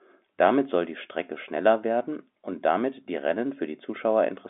Damit soll die Strecke schneller werden und damit die Rennen für die Zuschauer